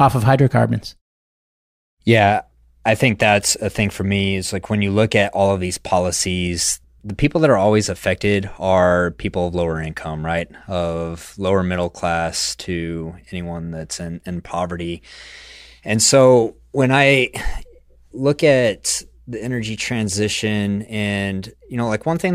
off of hydrocarbons? Yeah, I think that's a thing for me is like when you look at all of these policies, the people that are always affected are people of lower income, right? Of lower middle class to anyone that's in, in poverty. And so when I look at the energy transition and, you know, like one thing